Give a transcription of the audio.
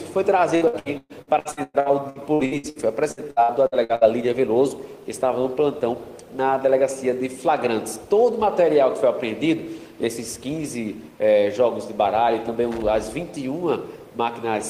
foi trazido aqui para a Central de Polícia. Foi apresentado a delegada Lídia Veloso, que estava no plantão na delegacia de flagrantes. Todo o material que foi apreendido, nesses 15 eh, jogos de baralho, também as 21 máquinas